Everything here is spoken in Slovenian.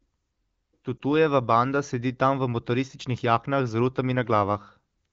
Tutujeva banda sedi tam v motorističnih jaknah z rutami na glavah.